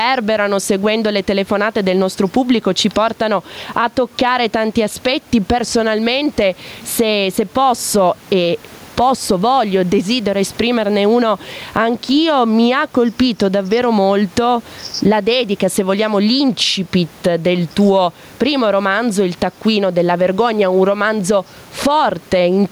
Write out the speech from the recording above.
riverberano seguendo le telefonate del nostro pubblico ci portano a toccare tanti aspetti. Personalmente, se, se posso e posso, voglio, desidero esprimerne uno anch'io, mi ha colpito davvero molto la dedica, se vogliamo, l'incipit del tuo primo romanzo, Il taccuino della vergogna, un romanzo forte,